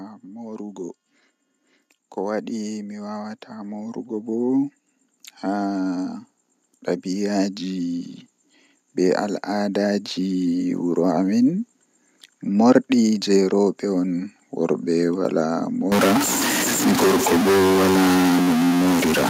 midon nder jaangol malla pewol haadow guldum ngam guldum to wadi guldum masin dum masibo, Hadama daanugo hadama juulugo hadama ko ayidi wadugo fuu amma jango mo jango wadori fuu to aborni kare jangol asuddoto awawan awada nden ayaha haa ayidi